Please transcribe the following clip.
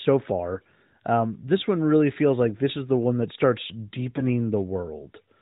so far um, this one really feels like this is the one that starts deepening the world